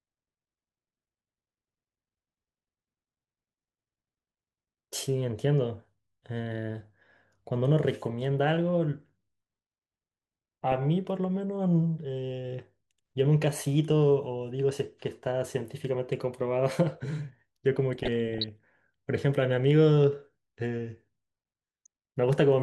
Sí, entiendo. Eh, cuando uno recomienda algo, A mí por lo menos mm, eh, llamo un casito o digo si es que está científicamente comprobado. Yo como que, por ejemplo, a mi amigo eh, me gusta como